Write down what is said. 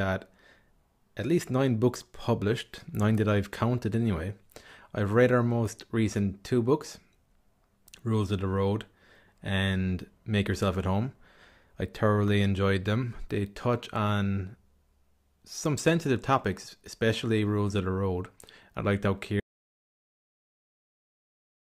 got at least nine books published, nine that I've counted anyway. I've read her most recent two books, Rules of the Road and Make Yourself at Home. I thoroughly enjoyed them. They touch on some sensitive topics, especially Rules of the Road. I liked how Ciara